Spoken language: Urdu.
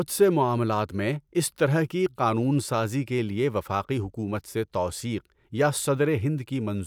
سے معاملات میں، اس طرح کی قانون سازی کے لیے وفاقی حکومت سے توثیق یا صدرِ ہند کی